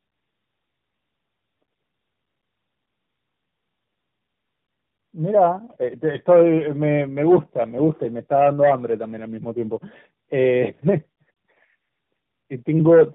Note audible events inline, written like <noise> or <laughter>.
Mira, eh, te- estoy, me, me gusta, me gusta y me está dando hambre también al mismo tiempo. Eh, <laughs> y tengo,